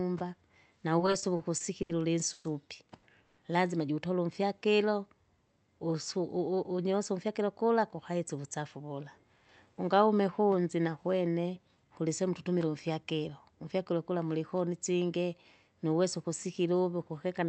nauwesa ukuksikila ulinsupi, lazima jiutola umfyakilo, usu- u- u- unyosa umfyakiro kula, kukaisa uvusafi vula uvula. Ungaume kuunzi nakwene, kulisehemu tutumila umfyakilo, umfyakilo ukula mulikoni itsinge, nuwesa ukusikila uvu kukeka